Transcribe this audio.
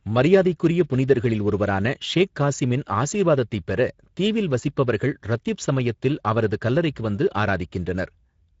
மரியாதைக்குரிய புனிதர்களில் ஒருவரான ஷேக் காசிமின் ஆசீர்வாதத்தைப் பெற தீவில் வசிப்பவர்கள் ரத்தீப் சமயத்தில் அவரது கல்லறைக்கு வந்து ஆராதிக்கின்றனர்.